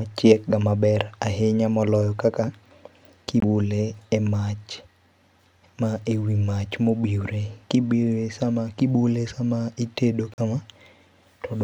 chiek ga maber ahinya moloyo kaka kibule e mach, ewi mach mobiwre. Kibule sama itedo kama to